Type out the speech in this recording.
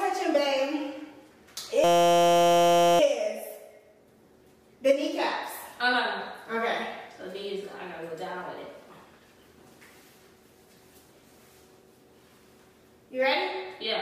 You ready? Yeah.